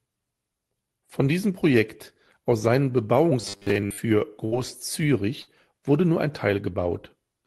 Von diesem Projekt aus seinen Bebauungsplänen für «Gross-Zürich» wurde nur ein Teil gebaut.